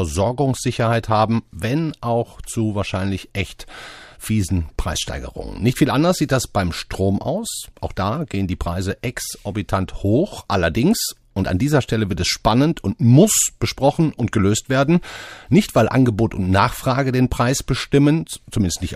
Versorgungssicherheit haben, wenn auch zu wahrscheinlich echt fiesen Preissteigerungen. Nicht viel anders sieht das beim Strom aus. Auch da gehen die Preise exorbitant hoch. Allerdings und an dieser Stelle wird es spannend und muss besprochen und gelöst werden. Nicht, weil Angebot und Nachfrage den Preis bestimmen, zumindest nicht